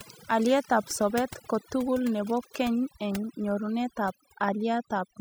Alietab sobet kotugul nebo keny eng nyorunetab aliatab